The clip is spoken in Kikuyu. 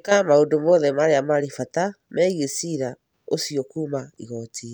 Andĩka maũndũ mothe marĩa marĩ bata megiĩ cira ũciokuuma igooti-inĩ